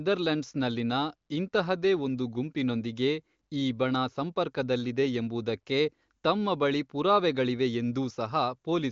ನೆದರ್ಲೆಂಡ್ಸ್ನಲ್ಲಿನ ಇಂತಹದೇ ಒಂದು ಗುಂಪಿನೊಂದಿಗೆ ಈ ಬಣ ಸಂಪರ್ಕದಲ್ಲಿದೆ ಎಂಬುದಕ್ಕೆ ತಮ್ಮ ಬಳಿ ಪುರಾವೆಗಳಿವೆ ಎಂದೂ ಸಹ